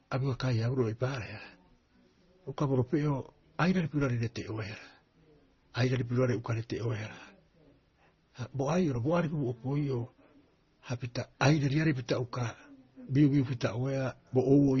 a bioga kai- haaboroo eipaareha, uka borope'oo airari piroarei rete'oeaa, airari pirioarei uka rete'oehara. Ha bo ai'oro bo aripu bo opoi'oo, hapita airariarei pita uka biubiupita'oeaa bo ou'oo